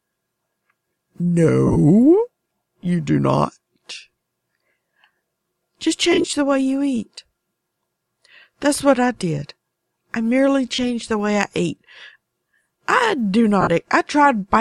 no, you do not. Just change the way you eat. That's what I did. I merely changed the way I ate. I do not, eat. I tried